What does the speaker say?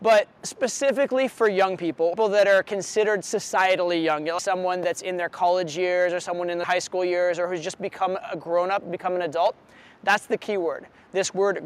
But specifically for young people or people that are considered societally young, let's someone that's in their college years or someone in their high school years or who's just become a grown up, become an adult, that's the key word, this word